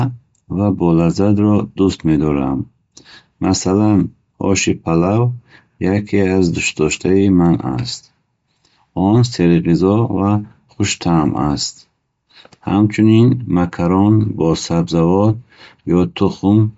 ва болаззатро дӯст медорам. Масалан, оши палав яке аз дӯстдоштаи ман аст. Он серғизо ва хуштаъм аст. Ҳамчунин макарон бо сабзавот ё тухм